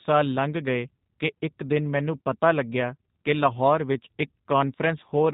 ਸਾਲ ਲੰਘ ਗਏ ਕਿ ਇੱਕ ਦਿਨ ਮੈਨੂੰ ਪਤਾ ਲੱਗਿਆ ਕਿ ਲਾਹੌਰ ਵਿੱਚ ਇੱਕ ਕਾਨਫਰੰਸ ਹੋ